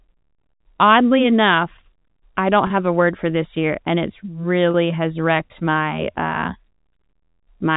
oddly enough, I don't have a word for this year. And it's really has wrecked my, uh, my